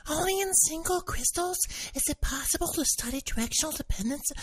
Only in single crystals it is possible to study directional dependence